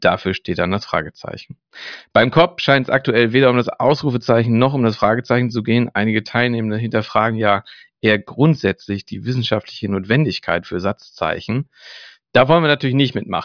dafür steht dann das Fragezeichen. Beim COP scheint es aktuell weder um das Ausrufezeichen noch um das Fragezeichen zu gehen. Einige Teilnehmende hinterfragen ja eher grundsätzlich die wissenschaftliche Notwendigkeit für Satzzeichen. Da wollen wir natürlich nicht mitmachen.